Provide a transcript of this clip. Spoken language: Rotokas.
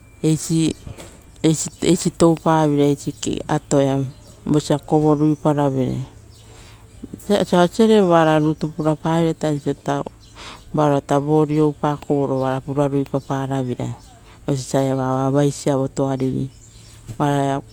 Eisi, eisi, eisitoupa veraira isi atoia vosa kovo ruiparavere esi osare vara rutu purapaveiraita varao ita moni oupa kovoro vara pura ruipaparaveira oiso osa eva oa vaisavo tuariri, oaraia